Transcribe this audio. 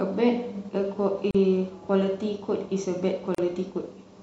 a bad a quality code is a bad quality code